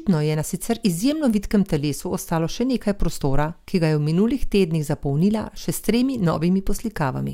ji je na sicer izjemno vitkem telesu ostalo še nekaj prostora, ki ga je v minulih tednih zapolnila še s tremi novimi poslikavami.